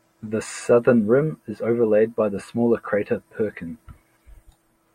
The southern rim is overlaid by the smaller crater Perkin.